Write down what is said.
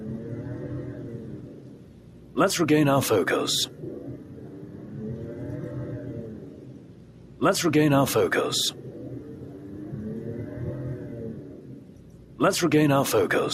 Let's regain our focus. Let's regain our focus. Let's regain our focus.